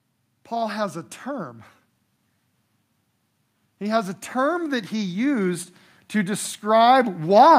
Paul has a term. He has a term that he used to describe why